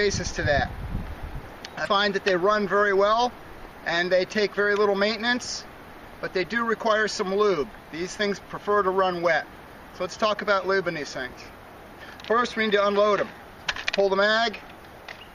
basis to that. I find that they run very well and they take very little maintenance, but they do require some lube. These things prefer to run wet. So let's talk about lube in these things. First, we need to unload them. Pull the mag,